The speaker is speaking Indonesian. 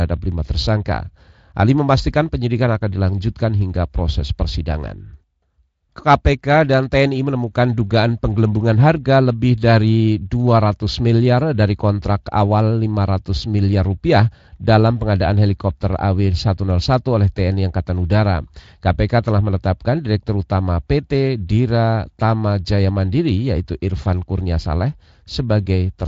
terhadap lima tersangka. Ali memastikan penyidikan akan dilanjutkan hingga proses persidangan. KPK dan TNI menemukan dugaan penggelembungan harga lebih dari 200 miliar dari kontrak awal 500 miliar rupiah dalam pengadaan helikopter AW101 oleh TNI Angkatan Udara. KPK telah menetapkan Direktur Utama PT Dira Tama Jaya Mandiri yaitu Irfan Kurnia Saleh sebagai